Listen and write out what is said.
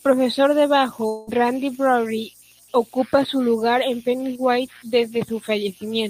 profesor de bajo, Randy Bradbury, ocupa su lugar en Pennywise desde su fallecimiento.